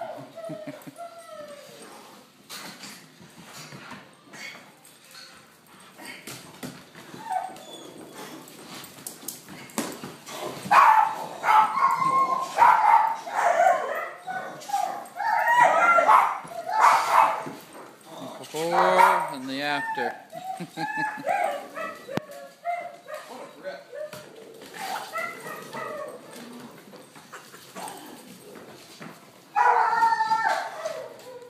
before and the after.